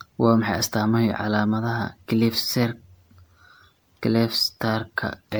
Waa maxay astamaha iyo calaamadaha Kleefstrkaa